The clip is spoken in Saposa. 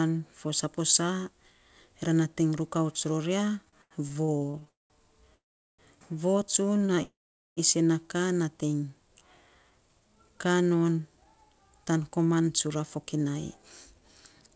voo tsun, a isen na ka natiny kaaa non tan koman tsura.